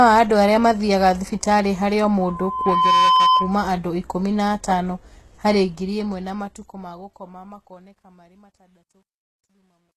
wa andũ arĩa maathiaga thibitarĩ harĩ o-mũndũ kuongerereka kuuma andũ ikũmi na atano harĩ ngiri ĩmwe na matukũ ma gũkoma makoneka marĩ matandatũ turuma